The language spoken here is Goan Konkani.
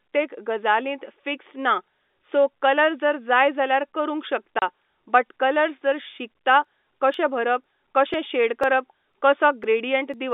प्रत्येक गजालींत फिक्स्ड ना, सो कलर जर जाय जाल्यार करूंक शकता, बट कलर्स जर शिकता कशे भरप, कशे शेड करप, कसो ग्रेडियंट दिवप.